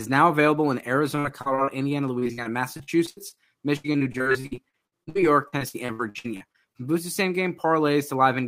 is now available in Arizona, Colorado, Indiana, Louisiana, Massachusetts, Michigan, New Jersey, New York, Tennessee, and Virginia. From boosted same game parlays to live in